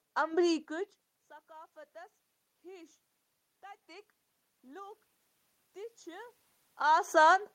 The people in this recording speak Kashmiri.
موسیقی، ادب تہٕ تکنیکی ایجادات خاطرٕ زاننہٕ یوان۔ روایتہٕ کینٛہہ جرمن رٮ۪وایتَن منٛز چھِ اوکٹوبرفیسٹ،